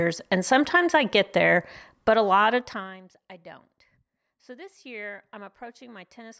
and sometimes I get there, but a lot of times I don't. So this year, I'm approaching my tennis